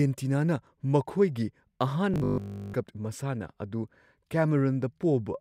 ꯑꯔꯖꯦꯟꯇꯤꯅꯥꯅ ꯃꯈꯣꯏꯒꯤ ꯑꯍꯥꯟꯕ world cup ꯃꯁꯥꯟꯅ ꯑꯗꯨ ꯀꯦꯃꯦꯔꯨꯟꯗ ꯄꯣꯕ